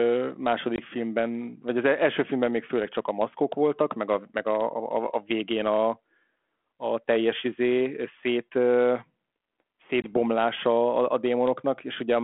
második filmben, vagy az e, első filmben még főleg csak a maszkok voltak, meg a, meg a, a, a végén a, a teljes izé szét, szétbomlása a, a démonoknak, és ugye